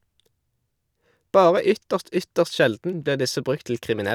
Bare ytterst, ytterst sjelden blir disse brukt til kriminell